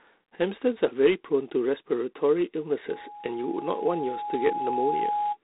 hamsters are very prone to respiratory illnesses and you would not want yours to get pneumonia